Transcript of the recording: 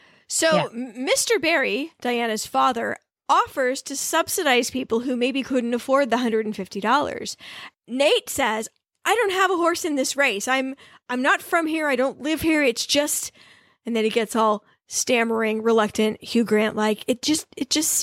So yeah. Mr. Barry, Diana's father, offers to subsidize people who maybe couldn't afford the $150. Nate says, "I don't have a horse in this race. I'm I'm not from here. I don't live here. It's just" And then he gets all stammering, reluctant, Hugh Grant like. It just it just